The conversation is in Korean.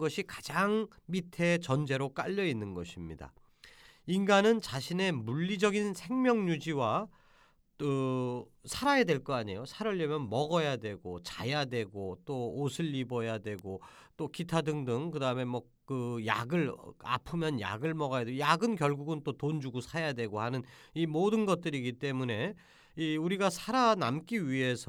것이 가장 밑에 전제로 깔려 있는 것입니다. 인간은 자신의 물리적인 생명 유지와 또 살아야 될 거 아니에요. 살려면 먹어야 되고 자야 되고 또 옷을 입어야 되고 또 기타 등등 그다음에 뭐그 약을 아프면 약을 먹어야 돼. 약은 결국은 또 돈 주고 사야 되고 하는 이 모든 것들이기 때문에 이 우리가 살아남기